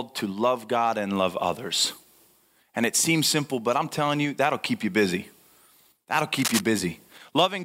to love God and love others. And it seems simple, but I'm telling you, that'll keep you busy. That'll keep you busy. Loving